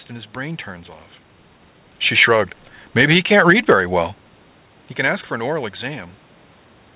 and his brain turns off. She shrugged. Maybe he can't read very well. He can ask for an oral exam.